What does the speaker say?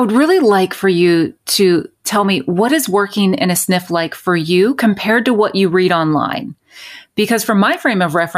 would really like for you to tell me what is working in a sniff like for you compared to what you read online. Because from my frame of reference,